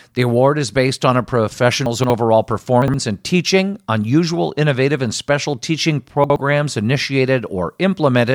The award is based on a professional's overall performance in teaching, unusual, innovative, and special teaching programs initiated or implemented,